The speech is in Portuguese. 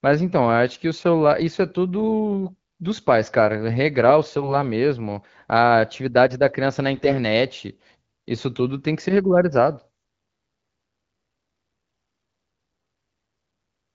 Mas então, eu acho que o celular, isso é tudo dos pais, cara. Regrar o celular mesmo, a atividade da criança na internet, isso tudo tem que ser regularizado.